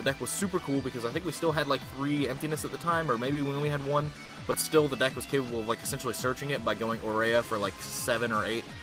the deck was super cool because I think we still had like three emptiness at the time, or maybe we only had one. But still, the deck was capable of like essentially searching it by going Aurea for like seven or eight,